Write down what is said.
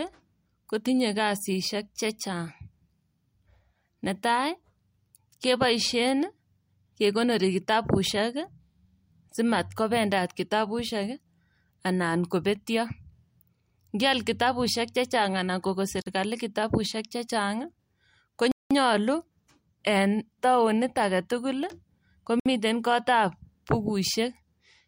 ii kotinye kasisiek chechang'. Netai ii keboisien kekonori kitabusiek simat kopendat kitabusiek nan kobetio. Nkial kitabusiek chechang' alan koko sirkali kitabusiek chechang' ii konyolu en taonit agetukul komiten kotab bukusiek